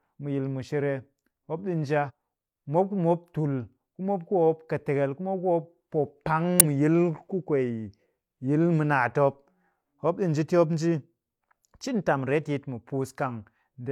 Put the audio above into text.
mu yil mushere mop ɗi njia. Mop ku mop tul, ku mop kɨ tekel, ku mop ku mop poopang mu yil ku kwee, yil mu naat mop, mop ɗi nji ti mop nji cin tam retyit mu puus kang